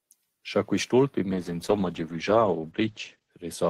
Scha quist ultim es insomma giavüschà o brich resorta